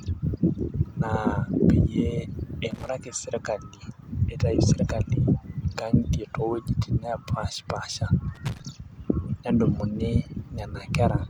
naa peyie ing'uraki sirkali, pee itayu sirkali nkang'itie too wuejitin nepaashi pasha. nedumuni Nena kera,